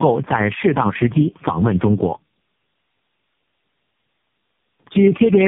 够在适当时机访问中国。据 KBS